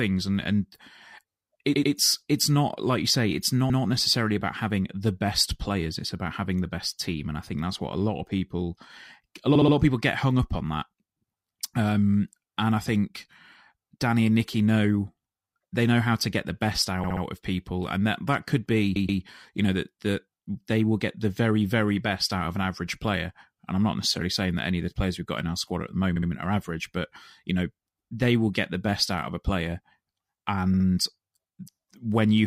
things and and it's it's not like you say it's not necessarily about having the best players it's about having the best team and i think that's what a lot of people a lot of people get hung up on that um, and i think danny and nicky know they know how to get the best out of people and that that could be you know that that they will get the very very best out of an average player and i'm not necessarily saying that any of the players we've got in our squad at the moment are average but you know they will get the best out of a player. And when you